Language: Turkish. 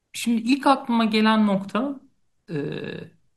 Şimdi ilk aklıma gelen nokta e,